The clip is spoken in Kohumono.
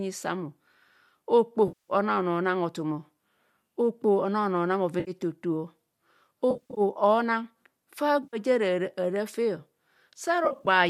sam o okpoho onang bhanoo bhanang hothum o. Okpoho onang onoo onang bhoven etoto o. Fa agwo ạzạ ạrạ ạrạ ara fr o sa ara okpoho